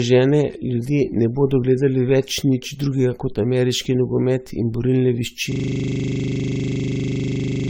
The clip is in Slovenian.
prežene, ljudje ne bodo gledali več nič drugega kot ameriški nogomet in borilne veščine, umetnost.